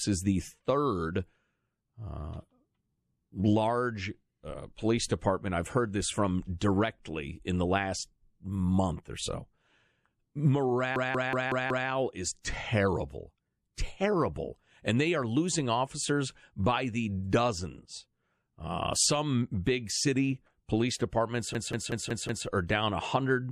is the third uh, large uh, police department I've heard this from directly in the last month or so. Morale is terrible, terrible, and they are losing officers by the dozens. Uh, some big city police departments are down 100,